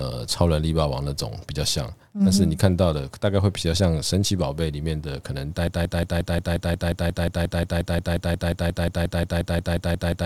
呃，超人力霸王那种比较像，但是你看到的大概会比较像神奇宝贝里面的可能呆